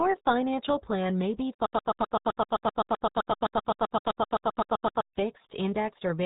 financial plan may be falling fixed, indexed, or